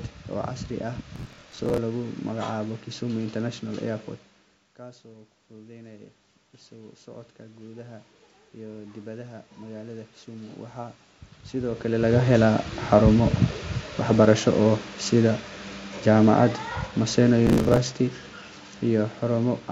oo casri ah oo lagu magacaabo Kisumu International Airport, kaas oo fududeeya isku socodka gudaha iyo dibadda. Magaalada Kisumu waxaa sidoo kale laga helaa xarumo waxbarasho oo sare sida jaamacadda Maseno University iyo xarumo caafimaad